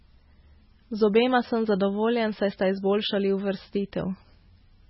Z obema sem zadovoljen, saj sta izboljšali uvrstitev.